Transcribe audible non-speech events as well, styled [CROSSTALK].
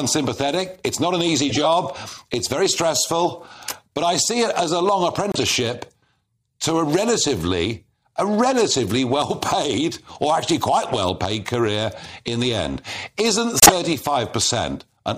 unsympathetic. It's not an easy job, it's very stressful, but I see it as a long apprenticeship to a relatively a relatively [LAUGHS] well paid, or actually quite well paid career in the end. Isn't 35% an